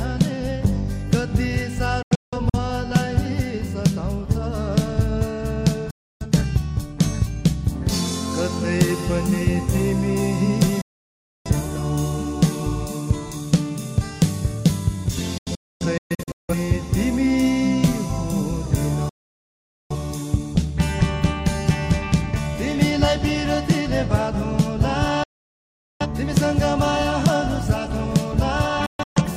कतै पनि तिमी हुँदैनौ तिमीलाई विरोधीले बाधौँला तिमीसँग मायाहरू साधौँला